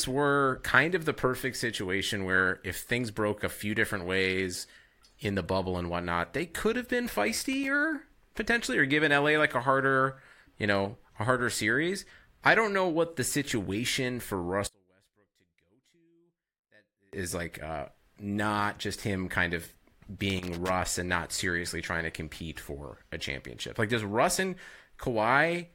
mm-hmm. were kind of the perfect situation where if things broke a few different ways in the bubble and whatnot, they could have been feistier potentially or given LA like a harder, you know, a harder series. I don't know what the situation for Russell Westbrook to go to that is like uh, not just him kind of being Russ and not seriously trying to compete for a championship. Like, does Russ and Kawhi